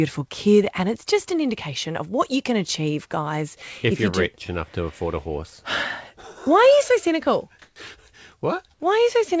beautiful kid, and it's just an indication of what you can achieve, guys. If, you're you rich enough to afford a horse. Why are you so cynical? What? Why are you so